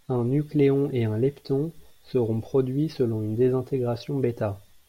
Un nucléon et un lepton seront produits selon une désintégration β.